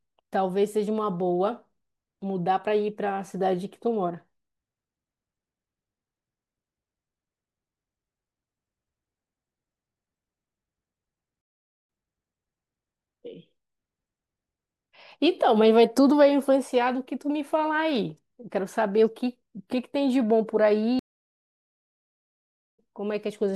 talvez seja uma boa, mudar para ir para a cidade que tu mora. Sei. Então, mas vai, tudo vai influenciar do que tu me falar aí. Eu quero saber o que, o que que tem de bom por aí, como é que as coisas